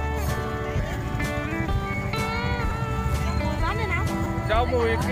Rau mùi